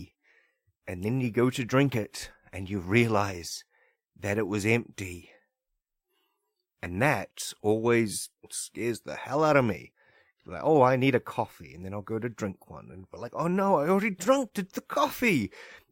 and then you go to drink it and you realize that it was empty. And that always scares the hell out of me. Like, oh, I need a coffee, and then I'll go to drink one. And we're like, oh no, I already drank the coffee,